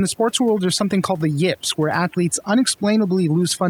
the sports world, there's something called the yips, where athletes unexplainably lose